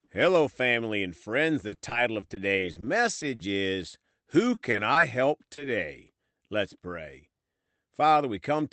Hello, family and friends. The title of today's message is Who Can I Help Today? Let's pray. Father, we come